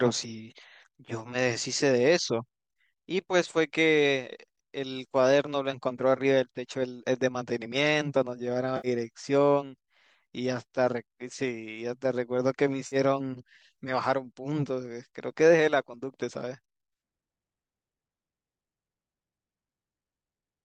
si yo me deshice de eso. Y pues fue que el cuaderno lo encontró arriba del techo el, el de mantenimiento, nos llevaron a dirección y hasta, re- sí, y hasta recuerdo que me hicieron, me bajaron puntos, eh, creo que dejé la conducta, ¿sabes?